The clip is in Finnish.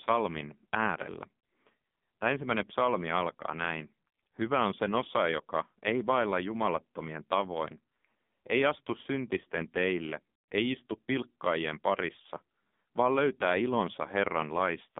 psalmin äärellä. Tämä ensimmäinen psalmi alkaa näin. Hyvä on sen osa, joka ei vailla jumalattomien tavoin, ei astu syntisten teille, ei istu pilkkaajien parissa, vaan löytää ilonsa Herran laista,